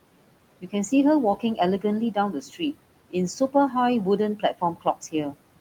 you can see her walking elegantly down the street in super high wooden platform clogs here